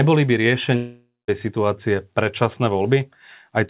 neboli by riešením situácie predčasné voľby? Aj